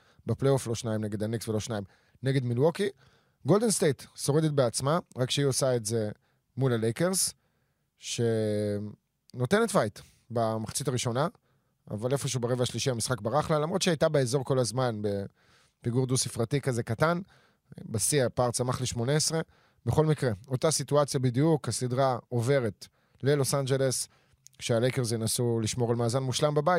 בפלייאוף, לא שניים נגד הניקס ולא שניים נגד מילווקי. גולדן סטייט שורדת בעצמה, רק שהיא עושה את זה מול הלייקרס, שנותנת פייט במחצית הראשונה, אבל איפשהו ברבע השלישי המשחק ברח לה, למרות שהיא הייתה באזור כל הזמן, בפיגור דו-ספרתי כזה קטן, בשיא הפער צמח ל-18. בכל מקרה, אותה סיטואציה בדיוק, הסדרה עוברת ללוס אנג'לס, כשהלייקרס ינסו לשמור על מאזן מושלם בבית,